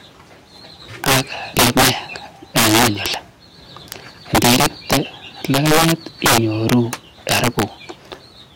ak lemek, eng ngweny oli, ndirekt